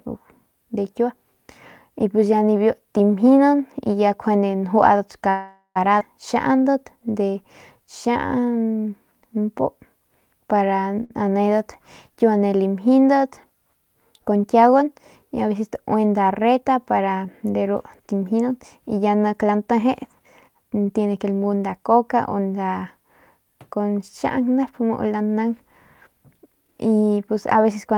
de kiua y pues ya nibiu tamjinan y ya njuadat karadat xiaundat para anedat kiua ne lamjinat kun kiauguan tauin nda reta de ru tamjinan y ya nik lanteje tiene que lamu nda coca o nda xiaung nep muu y pues aveces